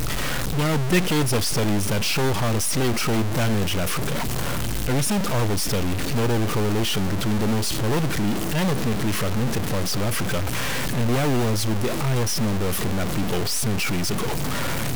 There are decades of studies that show how the slave trade damaged Africa. A recent Harvard study noted a correlation between the most politically and ethnically fragmented parts of Africa and the areas with the highest number of kidnapped people centuries ago.